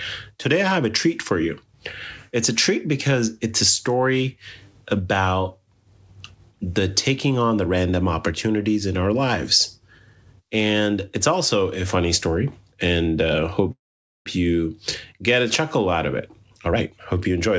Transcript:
Today I have a treat for you. It's a treat because it's a story about the taking on the random opportunities in our lives. And it's also a funny story, and uh, hope you get a chuckle out of it. All right. Hope you enjoy